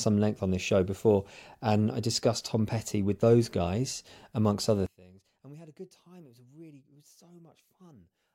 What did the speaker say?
some length on this show before. And I discussed Tom Petty with those guys, amongst other things. And we had a good time. It was really, it was so much fun.